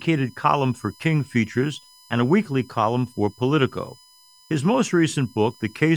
column for King Features and a weekly column for Politico. His most recent book, The Case